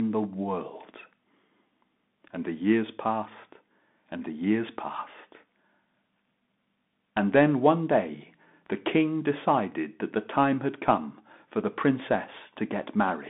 in the world. And the years passed and the years passed. And then one day the king decided that the time had come for the princess to get married.